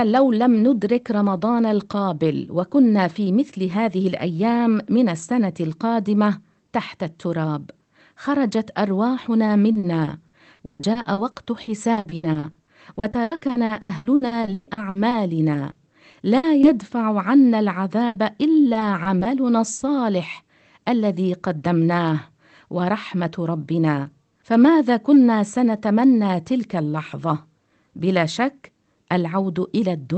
لو لم ندرك رمضان القابل وكنا في مثل هذه الايام من السنه القادمه تحت التراب خرجت ارواحنا منا وجاء وقت حسابنا وتركنا اهلنا لاعمالنا لا يدفع عنا العذاب الا عملنا الصالح الذي قدمناه ورحمه ربنا فماذا كنا سنتمنى تلك اللحظه بلا شك العود الى